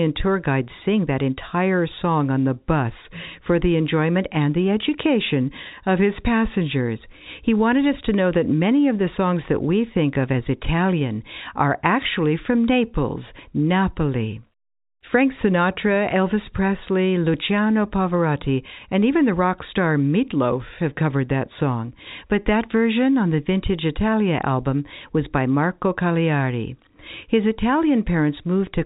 tour guide sing that entire song on the bus for the enjoyment and the education of his passengers. He wanted us to know that many of the songs that we think of as Italian are actually from Naples, Napoli. Frank Sinatra, Elvis Presley, Luciano Pavarotti, and even the rock star Meatloaf have covered that song, but that version on the Vintage Italia album was by Marco Cagliari. His Italian parents moved to